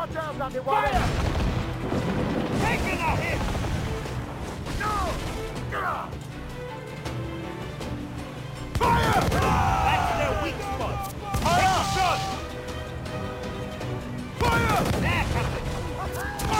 mortars and the wire! Fire! Taking a hit! No! Fire! That's their weak spot! Fire! shot! Fire! There comes